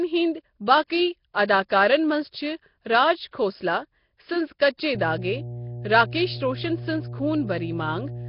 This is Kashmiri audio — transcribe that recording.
ہنٛدۍ باقی اداکارن منٛز چھِ راج کھوسلا سنٛز کچے داھگے، راکیش روشن سنٛز خون بٔری مانگ